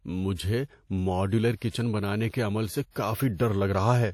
مجھے modular kitchen بنانے کے عمل سے کافی ڈر لگ رہا ہے۔